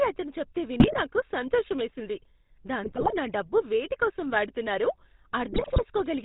అతను చెప్తే విని నాకు సంతోషమేసింది. దాంతో నా డబ్బు వేటికోసం వాడుతున్నారో అర్థం చేసుకోగలిగాను.